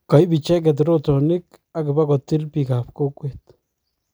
Koip icheket rotonik akipokotil pikap kokwet.